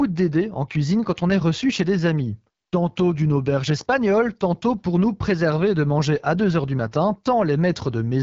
d'aider en cuisine quand on est reçu chez des amis tantôt d'une auberge espagnole, tantôt pour nous préserver de manger à 2h du matin, tant les maîtres de